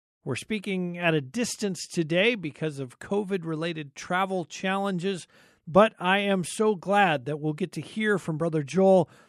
We're speaking at a distance today because of COVID related travel challenges, but I am so glad that we'll get to hear from Brother Joel.